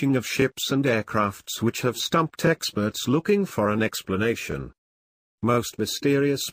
of ships and aircrafts which have stumped experts looking for an explanation. Most mysterious